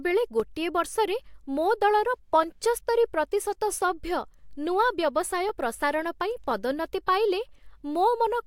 ଗୋଟିଏ ବର୍ଷରେ ମୋ ଦଳର ପଞ୍ଚସ୍ତରୀ ପ୍ରତିଶତ ସଭ୍ୟ ନୂଆ ବ୍ୟବସାୟ ପ୍ରସାରଣ ପାଇଁ ପଦୋନ୍ନତି ପାଇଲେ, ମୋ ମନ